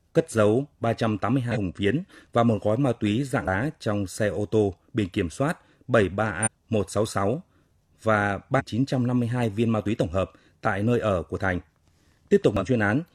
cất giấu 382 hồng phiến và một gói ma túy dạng đá trong xe ô tô biển kiểm soát 73A 166 và 3.952 viên ma túy tổng hợp tại nơi ở của Thành. Tiếp tục chuyên án,